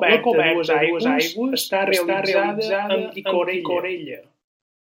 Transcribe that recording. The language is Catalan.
La coberta a dues aigües està realitzada amb llicorella.